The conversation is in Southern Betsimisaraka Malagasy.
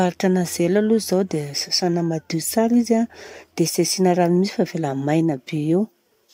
anazy ela aloha izao dia sasana madio tsara izy an, dia tsy asiana rano mintsy, dia avela maina be eo.